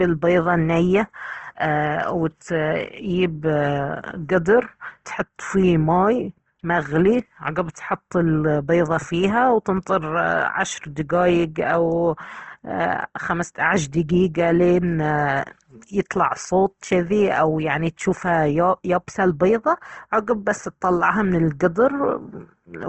البيضة النية ايه وتيب قدر تحط فيه ماي مغلي عقب تحط البيضة فيها وتنطر عشر دقايق او خمسة عشر دقيقة لين يطلع صوت جذي و يعني تشوفها يابسة البيضة عقب بس تطلعها من القدر